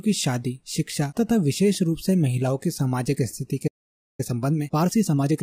की शादी शिक्षा तथा विशेष रूप से महिलाओं के सामाजिक स्थिति के संबंध में पारसी सामाजिक